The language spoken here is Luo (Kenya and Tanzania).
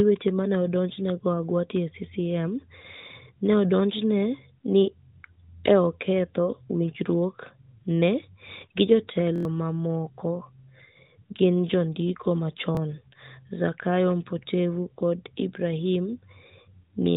weche ma ni e odonijni ego Agwati e CCM,ni e odonijni e nii ni e oketho winijruokni e gi jotelo mamokogini jonidiko machoni, Zakayo mpotevu kod Ibrahim